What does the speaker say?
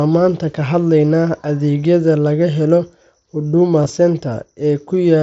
maanta ka hadleynaa adeegyada laga helo Huduma Centres ee ku yaal